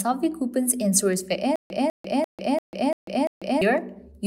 Subway coupons and search for appear.